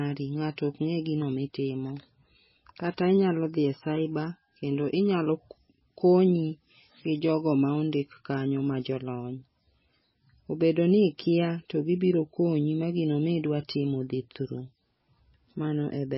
mari mangato ok nge gim aitimo kata inyalo dhi e cyber kendo inyalo konyi gi jogo ma ondik kanyo ma jolony. Obedo ni ikia to gibiro konyi ma gino midwa timo e dhi through, mano e